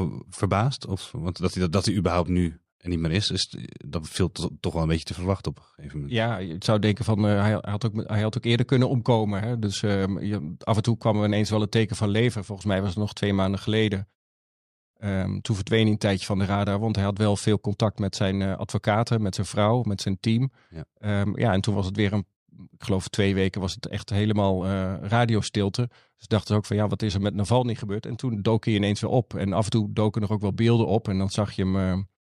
jou verbaast? Of, want dat hij, dat hij überhaupt nu en niet meer is, is dat viel toch wel een beetje te verwachten op een gegeven moment. Ja, je zou denken van eh, hij, had ook, hij had ook eerder kunnen omkomen. Hè? Dus ehm, je, af en toe kwam er ineens wel een teken van leven. Volgens mij was het nog twee maanden geleden. Ehm, toen verdween hij een tijdje van de radar, want hij had wel veel contact met zijn eh, advocaten, met zijn vrouw, met zijn team. Ja. Ehm, ja, en toen was het weer een ik geloof twee weken was het echt helemaal uh, radiostilte. Dus dachten ook van ja, wat is er met niet gebeurd? En toen dook hij ineens weer op. En af en toe doken er ook wel beelden op. En dan zag je hem eh,